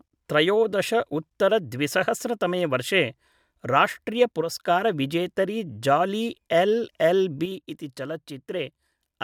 त्रयोदश उत्तर द्विसहस्र तमे वर्षे राष्ट्रियपुरस्कारविजेतरि जाली एल् एल् बी इति चलच्चित्रे